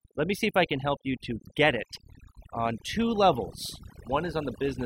Let me see if I can help you to get it on two levels. One is on the business